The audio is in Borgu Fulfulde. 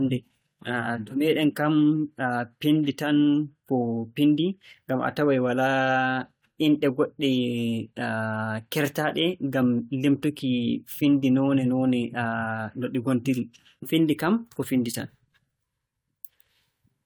laaɓnde. To meeɗen kam, pinndi tan ko pinndi. Ngam a taway walaa inɗe goɗɗe keertaaɗe ngam limtuki pinndi noone-noone no ɗi ngontiri. Pinndi kam ko pinndi tan.